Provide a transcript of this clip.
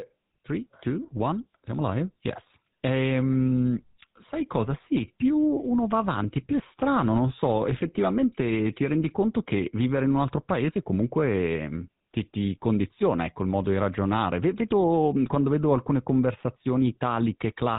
3, 2, 1, siamo live? Yes. Ehm, sai cosa? Sì, più uno va avanti, più è strano, non so, effettivamente ti rendi conto che vivere in un altro paese comunque ehm, ti, ti condiziona, ecco, il modo di ragionare. Vedo, mm, quando vedo alcune conversazioni italiche,